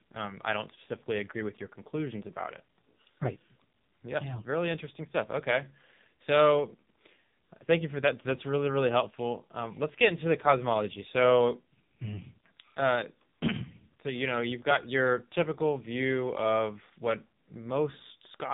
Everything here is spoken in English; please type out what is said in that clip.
um, I don't specifically agree with your conclusions about it. Right. Yeah, yeah. really interesting stuff. Okay. So Thank you for that. That's really really helpful. Um, let's get into the cosmology. So, hmm. uh, so you know you've got your typical view of what most